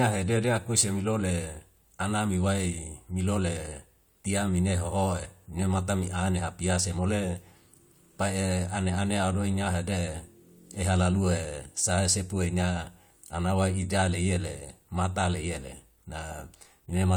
hede de akuise mi lole ane miwai milole tiamine hohoe neu mata mi ane hapiase mo le pai'e ane anea adoi ni hede eha lalu'e sai sepu wenga ana wa ijale yele mata le yele na